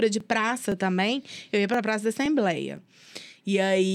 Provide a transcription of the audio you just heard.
de praça também, eu ia pra Praça da Assembleia. E aí